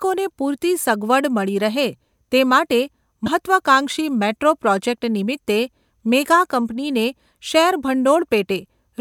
પૂરતી સગવડ મળી રહે, તે માટે મહત્ત્વાકાંક્ષી મેટ્રો પ્રોજેક્ટ નિમિત્તે, મેગા કંપનીને શેરભંડોળ પેટે,